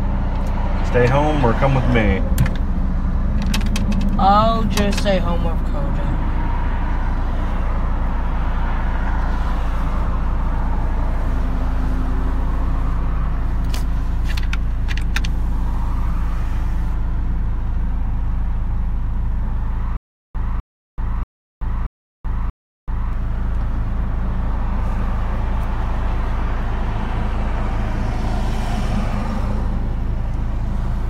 Stay home or come with me. I'll just stay home with Kodah.